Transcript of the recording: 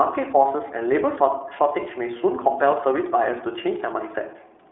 market forces and labour short shortage may soon compel service buyers to change their mindset